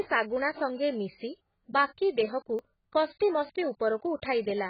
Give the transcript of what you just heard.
ଶାଗୁଣା ସଙ୍ଗେ ମିଶି, ବାକି ଦେହକୁ କଷ୍ଟେମଷ୍ଟେ ଉପରକୁ ଉଠାଇଦେଲା ।